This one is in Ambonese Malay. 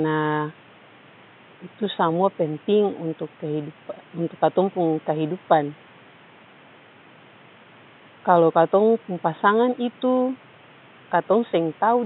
itu samua penting untuk katong pung kehidupan. Kalu katong pung pasangan itu katong seng tau